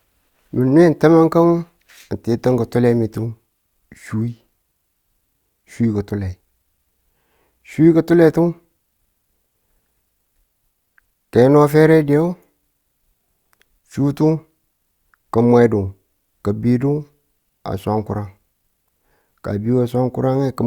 mi nwe twamangangu ng ti tim ki̱tule mintu chuu, chuu ki̱tule chuu kitule kee no ferediyu chutu ki̱ kanma medu kɪ bidu a swang kurang ka a bi a swang kurang ne ki̱